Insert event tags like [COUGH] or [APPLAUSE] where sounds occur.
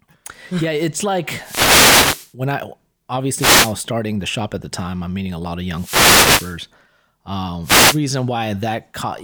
[LAUGHS] yeah, it's like, you know, when I obviously when I was starting the shop at the time, I'm meeting a lot of young photographers. Um, reason why that caught